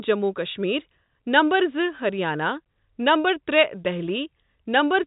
Jammu Kashmir number زٕ Haryana number تٛرےٚ Delhi number